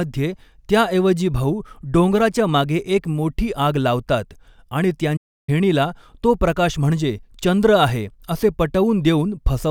त्याऐवजी भाऊ डोंगराच्या मागे एक मोठी आग लावतात आणि त्यांच्या बहिणीला तो प्रकाश म्हणजे चंद्र आहे असे पटवून देऊन